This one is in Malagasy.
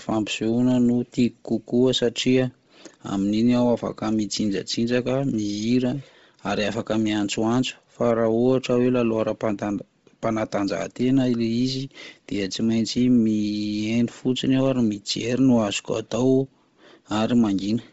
fampisehoana no tiko kokoa satria amin'iny aho afaka mitsinjatsinjaka, mihira ary afaka miantsoantso fa raha ohatra hoe lalao aram-pana- panatanjahatena le izy dia tsy maintsy mihaino fotsiny aho, ary mijery no azoko atao ary mangina.